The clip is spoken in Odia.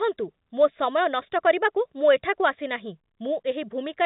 ଦେଖନ୍ତୁ, ମୋ ସମୟ ନଷ୍ଟ କରିବାକୁ ମୁଁ ଏଠାକୁ ଆସିନାହିଁ। ମୁଁ ଏହି ଭୂମିକାଟି